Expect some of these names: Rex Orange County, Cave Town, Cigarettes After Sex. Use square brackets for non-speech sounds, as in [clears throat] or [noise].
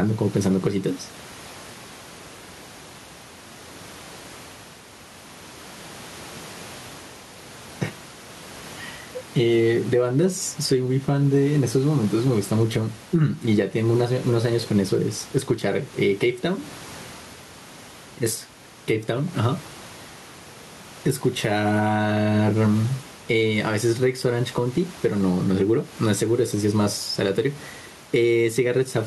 como pensando cositas. Eh, de bandas, soy muy fan de, en estos momentos me gusta mucho, [clears throat] y ya tengo unas- unos años con eso, es escuchar eh, Cave Town, es Cave Town, ajá. escuchar eh, a veces Rex Orange County, pero no, no es seguro, no es seguro, ese sí es más aleatorio. Eh, Cigarettes